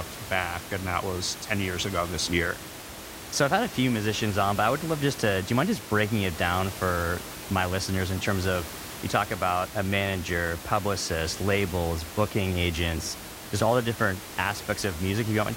looked back. And that was 10 years ago this year. So I've had a few musicians on, but I would love just to, do you mind just breaking it down for my listeners in terms of you talk about a manager, publicist, labels, booking agents, just all the different aspects of music. If you don't